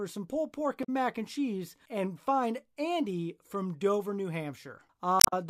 some pulled pork and mac and cheese, and find Andy from Dover, New Hampshire. Uh,